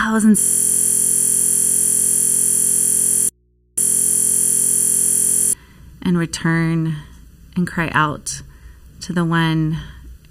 thousands and return and cry out to the one